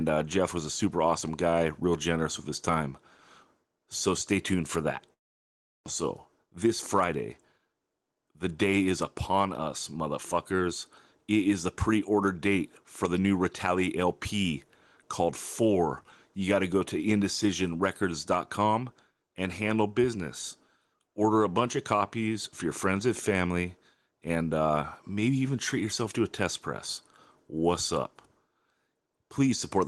uh, Jeff was a super awesome guy, real generous with his time. So stay tuned for that. Also, this Friday, the day is upon us, motherfuckers. It is the pre order date for the new Retali LP called Four. You got to go to indecisionrecords.com and handle business. Order a bunch of copies for your friends and family, and uh, maybe even treat yourself to a test press. What's up? Please support